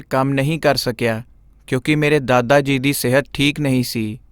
ਕੰਮ ਨਹੀਂ ਕਰ ਸਕਿਆ ਕਿਉਂਕਿ ਮੇਰੇ ਦਾਦਾ ਜੀ ਦੀ ਸਿਹਤ ਠੀਕ ਨਹੀਂ ਸੀ।